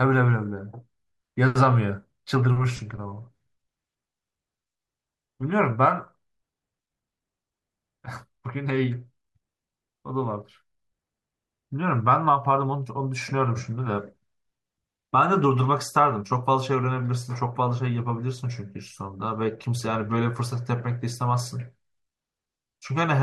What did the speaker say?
Hebüle bile bile. Yazamıyor. Çıldırmış çünkü tamam. Bilmiyorum ben bugün hey o da vardır. Bilmiyorum ben ne yapardım onu, onu düşünüyorum şimdi de. Ben de durdurmak isterdim. Çok fazla şey öğrenebilirsin. Çok fazla şey yapabilirsin çünkü şu sonunda. Ve kimse yani böyle bir fırsat tepmek de istemezsin. Çünkü hani